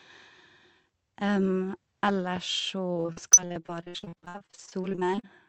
Ellers så skal jeg bare slappe av, sole meg,